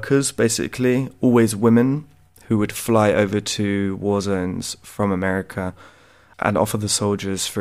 basically, always women who would fly over to war zones from America and offer the soldiers, for